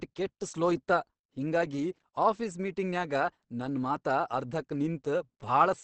ಕೆಟ್ ಸ್ಲೋ ಇತ್ತ ಹಿಂಗಾಗಿ ಆಫೀಸ್ ಮೀಟಿಂಗ್ನ್ಯಾಗ ನನ್ ಮಾತ ಅರ್ಧಕ್ಕ ನಿಂತ್ ಭಾಳ